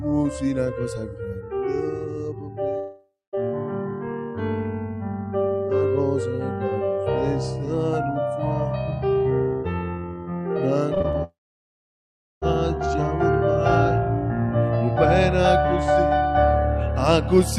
tu sei coisa cosa grande per coisa una cosa che questa non so coisa cosa che non mai un bene così a così